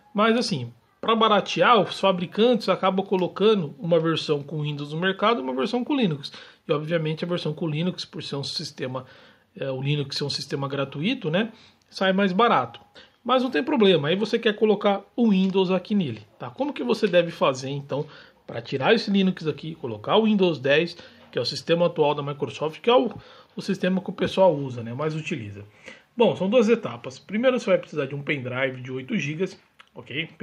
Mas assim, para baratear, os fabricantes acabam colocando uma versão com Windows no mercado e uma versão com Linux. E obviamente a versão com Linux, por ser um sistema, é, o Linux ser um sistema gratuito, né, sai mais barato. Mas não tem problema, aí você quer colocar o Windows aqui nele, tá? Como que você deve fazer então para tirar esse Linux aqui, colocar o Windows 10, que é o sistema atual da Microsoft, que é o, o sistema que o pessoal usa, né, mais utiliza. Bom, são duas etapas. Primeiro você vai precisar de um pendrive de 8 GB, ok?